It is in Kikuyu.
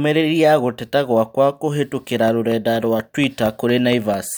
ndũmĩrĩri ya gũteta gwakwa kũhĩtũkĩra rũrenda rũa tũita kũrĩ Naivas